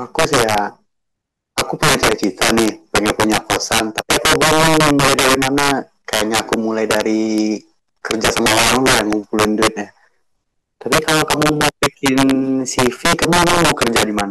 aku sih ya, aku punya cita-cita nih, pengen punya kosan. Tapi aku bingung nih mulai dari mana. Kayaknya aku mulai dari kerja sama orang dulu yang ngumpulin duitnya. Tapi kalau kamu mau bikin CV, kamu emang mau kerja di mana?